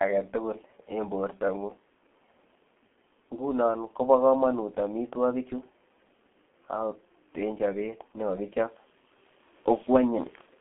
age tugul en borto nguung, ngunon kobaa kamanuut amitwagiik chuu en chapeet nekakichaap ko kwanyiin